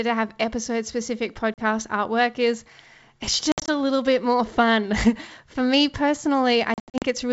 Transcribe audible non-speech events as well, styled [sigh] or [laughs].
to have episode specific podcast artwork is it's just a little bit more fun. [laughs] For me personally, I think it's